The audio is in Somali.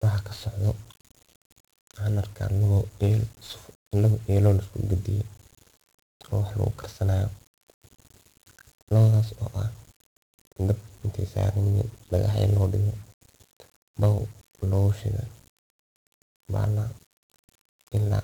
waxa kasocdo waxan arka anigu ,labo elo ama sufriyad oo laiskugadiye. Rux wax u karsanayo ,labadas oo ah oo baw lagushide. Bahalahan